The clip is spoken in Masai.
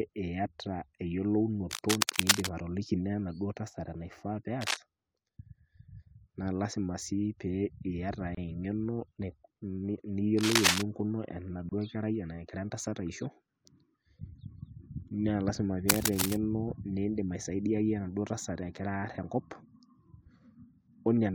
iyata eyolounoto piindim atoliki neenaduo tasat enaifaa peeas naa  lasima sii pee iata eng'eno niyiolou eninkunu enaduo kerai egira entasat aisho naa  lasima piiata eng'eno niindim aisaidiaye enaduo tasat egiraarr enkop onena